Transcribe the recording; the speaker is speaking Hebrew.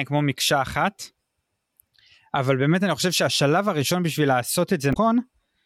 כמו מקשה אחת אבל באמת אני חושב שהשלב הראשון בשביל לעשות את זה נכון